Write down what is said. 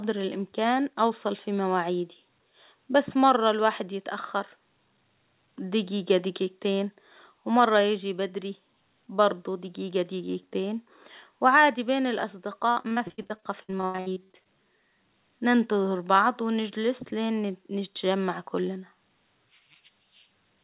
قدر الإمكان أوصل في مواسيدي، بس مرة الواحد يتأخر، دقيقة دقيقتين ومرة يجي بدري، برضو دقيقة دقيقتين، وعادي بين الأصدقاء ما في دقة في المواعيد، ننتظر بعض ونجلس لين نت نتجمع كلنا.